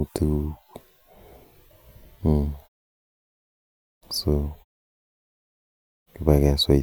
tilianutikuk. So, kipa